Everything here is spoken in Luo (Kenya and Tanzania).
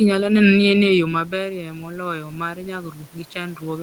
nyalo neno ni en e yo maberie moloyo mar nyagruok gi chandruoge mag